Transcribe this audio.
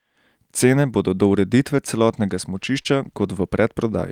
Cene bodo do ureditve celotnega smučišča kot v predprodaji.